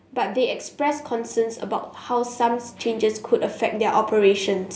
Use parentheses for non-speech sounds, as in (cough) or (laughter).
but they expressed concerns about how some (unintelligible) changes could affect their operations